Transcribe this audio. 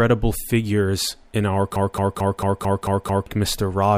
figures in our like Mr.